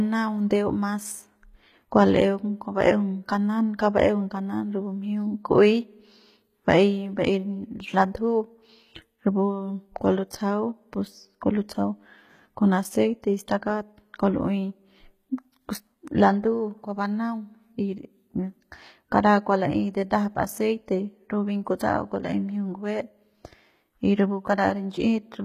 banaung ndeu mas kua l'eung kua ba'eung kanan kauk ba'eung kanan rapu mjiung ku'uey ba'ey ba'ey lantju rapu kua lutsajau pus kua lutsajau con aceite y stakat kua lu'uey es landu kua banaung y y kara kua la'ey de ndajap aceite rapu bien kutsa'au kua la'ey mjiung ngujue y rapu kara rinchit rapu